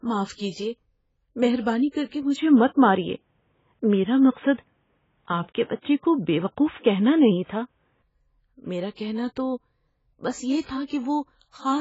معاف کیجیے، مہربانی کر کے مجھے مت ماریے۔ میرا مقصد آپ کے بچے کو بے وقوف کہنا نہیں تھا۔ میرا کہنا تو بس یہ تھا کہ وہ خاص